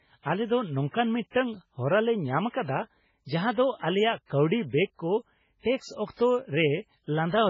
ᱟᱞᱮ ᱫᱚ ᱱᱚᱝᱠᱟᱱ ᱢᱤᱫᱴᱟᱝ ᱦᱚᱨᱟ ᱞᱮ ᱧᱟᱢ ᱟᱠᱟᱫᱼᱟ ᱡᱟᱦᱟᱸ ᱫᱚ ᱟᱞᱮᱭᱟᱜ ᱠᱟᱹᱣᱰᱤ ᱵᱮᱜ ᱠᱚ ᱴᱮᱠᱥ ᱚᱠᱛᱚ ᱨᱮᱭᱮ ᱞᱟᱸᱫᱟ